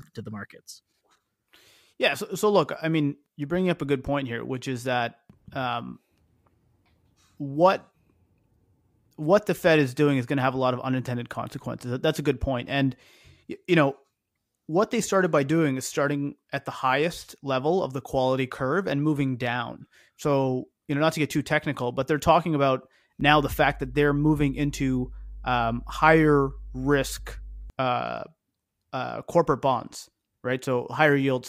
into the markets. Yeah. So, so look, I mean, you're bringing up a good point here, which is that um, what what the Fed is doing is going to have a lot of unintended consequences. That's a good point. And you know, what they started by doing is starting at the highest level of the quality curve and moving down. So, you know, not to get too technical, but they're talking about now the fact that they're moving into um, higher risk uh, uh, corporate bonds, right? So higher yield